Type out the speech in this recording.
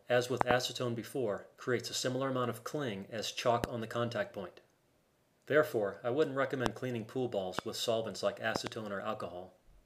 as with acetone before, creates a similar amount of cling as chalk on the contact point. Therefore, I wouldn't recommend cleaning pool balls with solvents like acetone or alcohol.